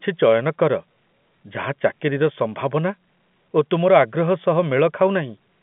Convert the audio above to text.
କିଛି ଚୟନ କର ଯାହା ଚାକିରିର ସମ୍ଭାବନା ଓ ତୁମର ଆଗ୍ରହ ସହ ମେଳ ଖାଉନାହିଁ,